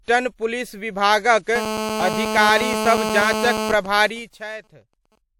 Houston police विभागक अधिकारीसब जाँचक प्रभारी छथि।